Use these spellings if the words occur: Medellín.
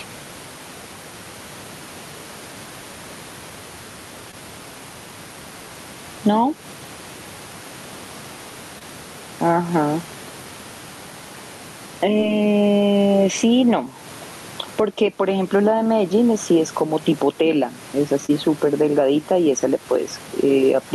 ¿no? Ajá. Eh, sí, no, porque por ejemplo la de Medellín es- sí es como tipo tela, es así súper delgadita y esa le puedes eh,